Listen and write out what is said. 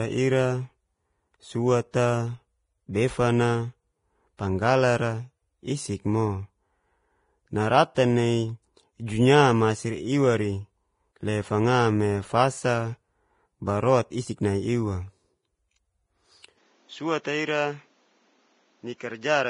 ira suat'ta, befan'a. panggala'ra isik mo naratan nai junya masir iwari le fanga me fasa barot isik nai iwa, suat'a ira ni karjara